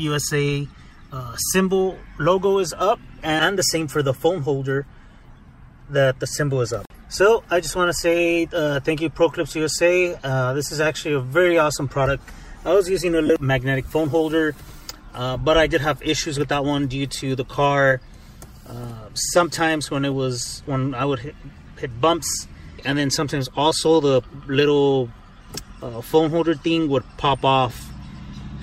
usa uh, symbol logo is up and the same for the phone holder that the symbol is up so i just want to say uh, thank you proclips usa uh, this is actually a very awesome product i was using a little magnetic phone holder uh, but i did have issues with that one due to the car um, sometimes when it was when I would hit, hit, bumps, and then sometimes also the little uh, phone holder thing would pop off,